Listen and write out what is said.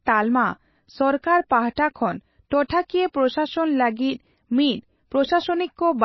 ᱛᱟᱞᱢᱟ ᱥᱚᱨᱠᱟᱨ ᱯᱟᱦᱴᱟ ᱠᱷᱚᱱ ᱴᱚᱴᱷᱟᱠᱤᱭᱟᱹ ᱯᱨᱚᱥᱟᱥᱚᱱ ᱞᱟᱹᱜᱤᱫ ᱢᱤᱫ ᱯᱚᱥᱟᱥᱚᱱᱤᱠ ᱠᱚ